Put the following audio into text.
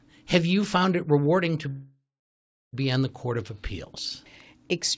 Have you found it rewarding to be on the Court of Appeals?